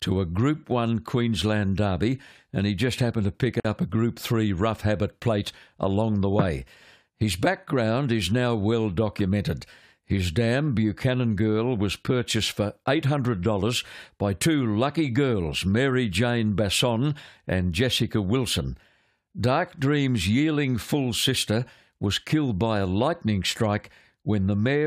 to a Group 1 Queensland Derby, and he just happened to pick up a Group 3 Rough Habit plate along the way. His background is now well documented. His dam, Buchanan Girl, was purchased for $800 by two lucky girls, Mary Jane Basson and Jessica Wilson. Dark Dream's yearling full sister was killed by a lightning strike when the mare